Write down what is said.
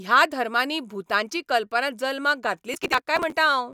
ह्या धर्मांनी भुतांची कल्पना जल्माक घातलीच कित्याक काय म्हणटा हांव.